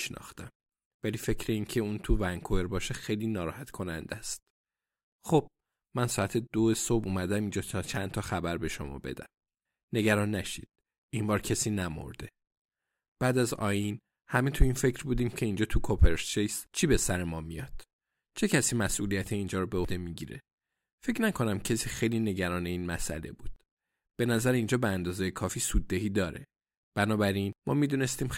میشناختم ولی فکر که اون تو ونکوور باشه خیلی ناراحت کننده است خب من ساعت دو صبح اومدم اینجا تا چند تا خبر به شما بدم نگران نشید این بار کسی نمرده بعد از آین همه تو این فکر بودیم که اینجا تو کوپرشیس چی به سر ما میاد چه کسی مسئولیت اینجا رو به عهده میگیره فکر نکنم کسی خیلی نگران این مسئله بود به نظر اینجا به اندازه کافی سوددهی داره بنابراین ما میدونستیم